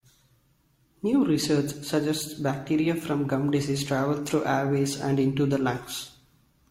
New research suggests bacteria from gum disease travel through airways and into the lungs.